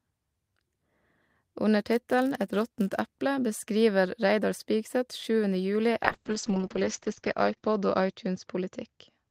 Under tittelen "Et råttent eple" beskriver Reidar Spigseth 7. juli Apples monopolistiske iPod- og iTunes-politikk.